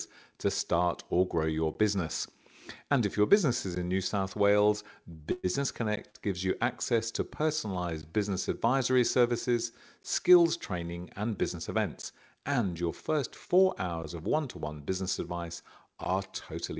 to start or grow your business. And if your business is in New South Wales, Business Connect gives you access to personalised business advisory services, skills training, and business events. And your first four hours of one to one business advice are totally